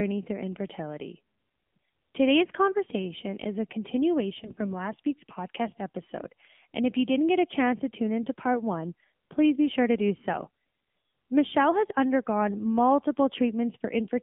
Journey Through Infertility. Today's conversation is a continuation from last week's podcast episode, and if you didn't get a chance to tune into part one, please be sure to do so. Michele has undergone multiple treatments for